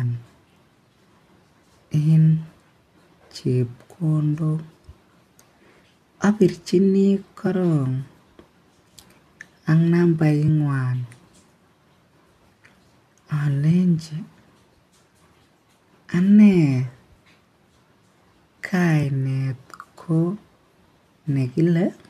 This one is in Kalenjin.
en chebkondok apirchini koron ak nambarit nyuan alenchi ane kainet ko nekile